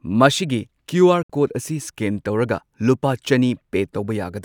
ꯃꯁꯤꯒꯤ Q R code ꯑꯁꯤ scan ꯇꯧꯔꯒ ꯂꯨꯄꯥ ꯆꯅꯤ ꯄꯦ ꯇꯧꯕ ꯌꯥꯒꯗ꯭ꯔ꯫